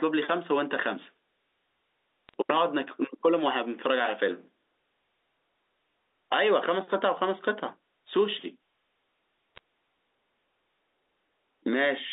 لي خمسه وانت خمسه ونقعد نك- ناكلهم واحنا بنتفرج على فيلم ايوه خمس قطع وخمس قطع سوشي ماشي